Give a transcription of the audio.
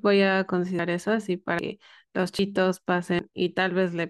voy a considerar eso así para que los chiquitos pasen y tal vez le